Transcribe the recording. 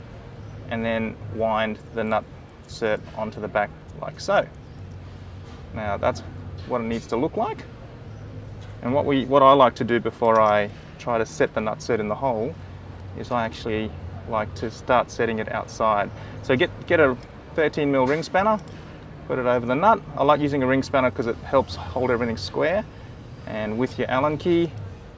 and then wind the nut cert onto the back like so. Now that's what it needs to look like. And what, we, what I like to do before I try to set the nutsert in the hole is I actually like to start setting it outside. So get, get a 13 mil ring spanner, put it over the nut. I like using a ring spanner because it helps hold everything square. And with your Allen key,